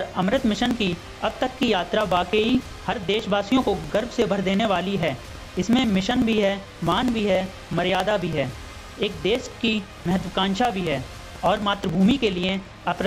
अमृत mission की अब तक की यात्रा वाकई हर देशवासियों को गर्व से भर देने वाली है इसमें मिशन भी है मान भी है मर्यादा भी है एक देश की महत्वाकांक्षा भी है और मातृभूमि के लिए